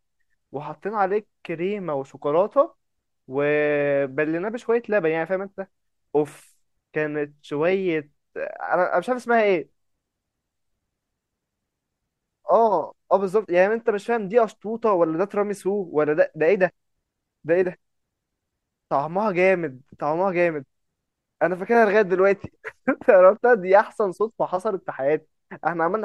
وحطينا عليه كريمه وشوكولاته وبليناه بشويه لبن يعني فاهم انت اوف كانت شويه انا أنا مش عارف اسمها ايه اه اه بالظبط يعني انت مش فاهم دي اشطوطه ولا ده تراميسو ولا ده ده ايه ده ده ايه ده طعمها جامد طعمها جامد انا فاكرها لغايه دلوقتي انت عرفتها دي احسن صدفه حصلت في حياتي احنا عملنا